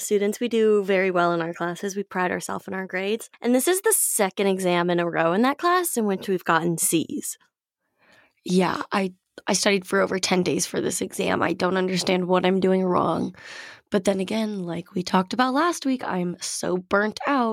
students. We do very well in our classes. We pride ourselves in our grades. And this is the second exam in a row in that class in which we've gotten C's. Yeah, I I studied for over 10 days for this exam. I don't understand what I'm doing wrong. But then again, like we talked about last week, I'm so burnt out